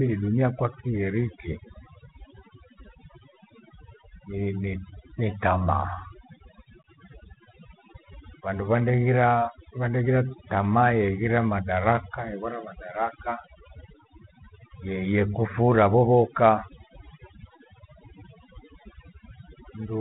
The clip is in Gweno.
dunia kwakiheriki, ni- ni- nitamaa. Vandu vandengiraa vandengira tamaa yeghira madaraka, yevora madarakaa yeye kufura vovoka. Mndu